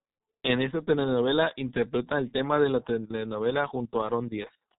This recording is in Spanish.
En esta telenovela interpreta el tema de la telenovela junto a Aarón Díaz.